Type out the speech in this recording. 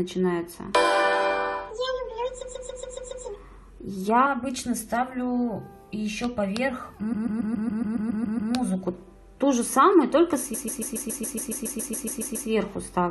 начинается. Я люблю тебя. Я обычно ставлю еще поверх музыку. Ту же самую, только сверху ставлю.